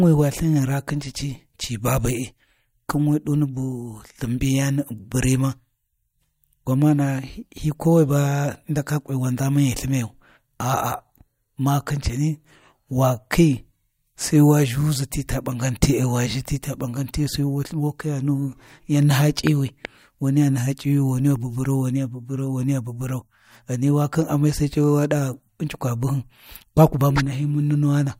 wi wa lthin ghi raa khin cici ci ba be’ɛ khin wi ɗuni bu lthin mbiyani burima gwamana hi kowai ba ndaka kwi wanʒamun ghi lthimayayu a’a makhin cani, wa khi sai wa ʒhuʒi tita ɓangan te’e, wa ʒhi ti ta ɓangan te’e, sai wa khiya nu yan naha c’iwi waniya naha c'iwi wa niya buburau waniya buburau, waniya bububrau. Ghani wa khin amai Sai waɗa U'njukwa buhun kwaku ba mu nahimun nunuwana?